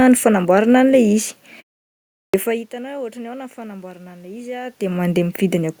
ny fanamboarana an'ilay izy rehefa hitanao hoe ohatry ny ahoana ny fanamboarana an'ilay izy ah de mandeha mividy ny